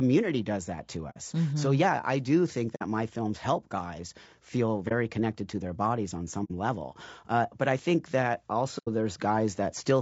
community does that to us. Mm-hmm. So, yeah, I do think that my films help guys feel very connected to their bodies on some level. Uh, but I think that also there's guys that still